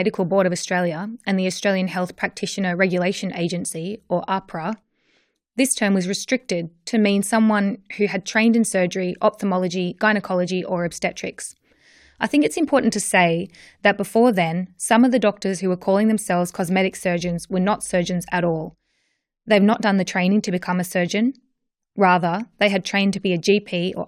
Medical Board of Australia and the Australian Health Practitioner Regulation Agency, or AHPRA, this term was restricted to mean someone who had trained in surgery, ophthalmology, gynecology, or obstetrics. I think it's important to say that before then, some of the doctors who were calling themselves cosmetic surgeons were not surgeons at all. They've not done the training to become a surgeon. Rather, they had trained to be a GP or